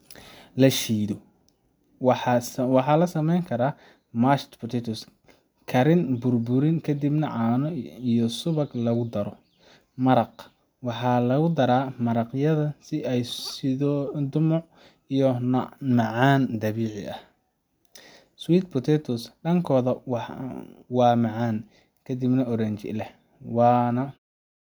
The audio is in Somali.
La shiido: Waxaa laga sameeyaa mashed potatoes karin, burburin, kadibna caano iyo subag lagu daro. Maraq: Waxaa lagu daraa maraqyada si ay u siiso dhumuc iyo macaan dabiici ah. Sweet potatoes dhankooda waa macaan, midab oranji leh, waana nafaqo